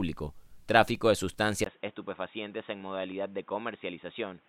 público, tráfico de sustancias estupefacientes en modalidad de comercialización